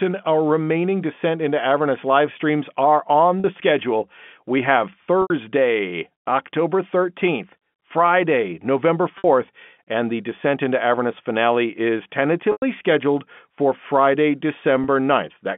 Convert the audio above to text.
Our remaining Descent into Avernus live streams are on the schedule. We have Thursday, October 13th, Friday, November 4th, and the Descent into Avernus finale is tentatively scheduled for Friday, December 9th. That